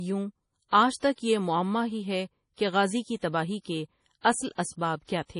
یوں آج تک یہ معمہ ہی ہے کہ غازی کی تباہی کے اصل اسباب کیا تھے